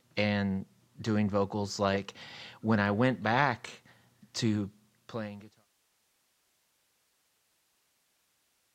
and doing vocals, like when I went back to playing guitar and doing vocals after doing drums and doing vocals,